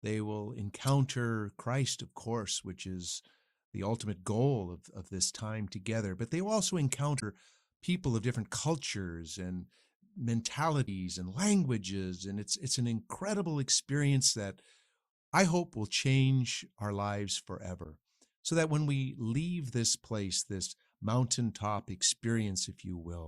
They will encounter Christ, of course, which is the ultimate goal of, of this time together, but they will also encounter people of different cultures and mentalities and languages. And it's, it's an incredible experience that I hope will change our lives forever so that when we leave this place, this mountaintop experience, if you will,